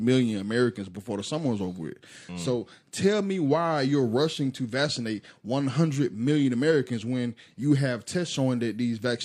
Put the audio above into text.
million Americans before the summer was over with. Mm. So tell me why you're rushing to vaccinate 100 million Americans when you have tests showing that these